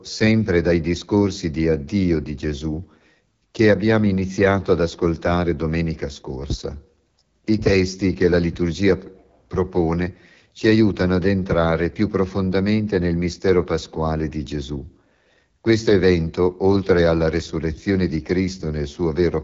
sempre dai discorsi di addio di Gesù che abbiamo iniziato ad ascoltare domenica scorsa. I testi che la liturgia propone ci aiutano ad entrare più profondamente nel mistero pasquale di Gesù. Questo evento, oltre alla resurrezione di Cristo nel suo vero